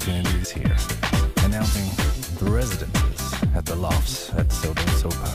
opportunities here. Announcing the residences at the lofts at so Sopa.